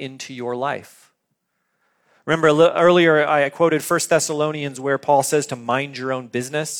into your life? Remember, earlier I quoted 1 Thessalonians where Paul says to mind your own business.